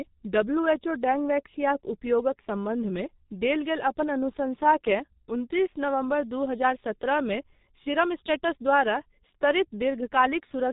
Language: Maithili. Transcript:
डब्ल्यूएचओ डेंगवैक्सियाक उपयोगक सम्बन्धमे देल गेल अपन अनुशंसाकेँ उनतिस नवम्बर दू हजार सत्रहमे सीरमस्टैटस द्वारा स्तरित दीर्घकालिक सुरक्षा